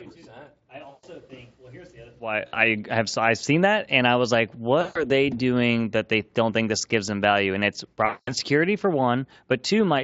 why I have I've seen that, and I was like, what they doing that they don't think this gives them value? And it's probably insecurity for one, but two might